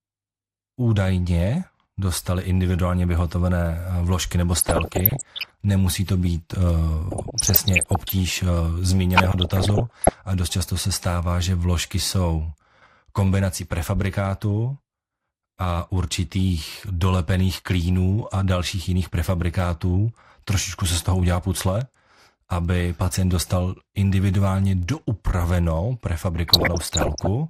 údajně dostali individuálně vyhotovené eh, vložky nebo stélky. Nemusí to být uh, přesně obtíž uh, zmíněného dotazu a dost často se stává, že vložky jsou kombinací prefabrikátů a určitých dolepených klínů a dalších jiných prefabrikátů. Trošičku se z toho udělá pucle, aby pacient dostal individuálně doupravenou prefabrikovanou stélku.